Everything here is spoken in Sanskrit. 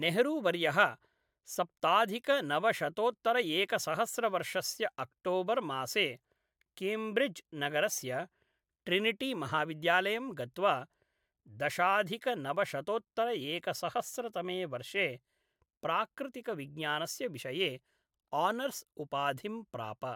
नेहरू वर्यः सप्ताधिकनवशतोत्तरएकसहस्रवर्षस्य अक्टोबर् मासे केम्ब्रिड्ज् नगरस्य ट्रिनिटीमहाविद्यालयं गत्वा दशाधिकनवशतोत्तरएकसहस्रतमे वर्षे प्राकृतिकविज्ञानस्य विषये आनर्स् उपाधिं प्राप।